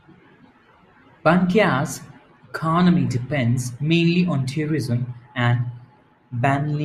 Bankya's economy depends mainly on tourism and